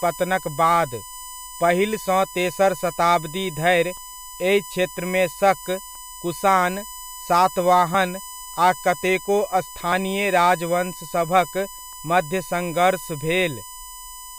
पतनक बाद, पहिलसँ तेसर शताब्दी धरि एहि क्षेत्रमे शक, कुषाण, सातवाहन आ कतेको स्थानीय राजवंशसभक मध्य सङ्घर्ष भेल।